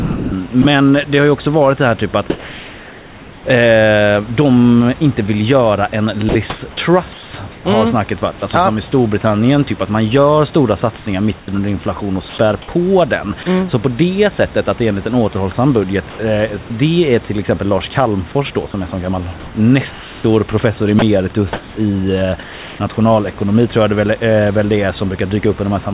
Ehm, men det har ju också varit det här typ att eh, de inte vill göra en Liz Truss har mm. snacket varit. Alltså ja. som i Storbritannien, typ att man gör stora satsningar mitt under inflation och spär på den. Mm. Så på det sättet att det är en liten återhållsam budget, eh, det är till exempel Lars Kalmfors då som är som gammal nestor, professor emeritus i eh, nationalekonomi tror jag det väl, eh, väl det är som brukar dyka upp i de här